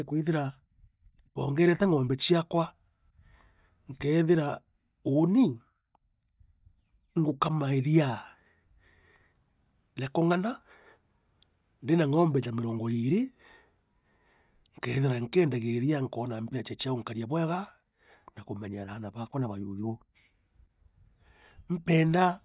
kwithirwa, meoongerete ngombe ciakwa, nkeethira uuni, ingukama iria, ria kungana, ndina ngombe ja mirongo iiri, nkeethira nkiendagia iria nkoona mbeecha cia unkaria bwega na kumenyeera aana bakwa na tujuju impendaa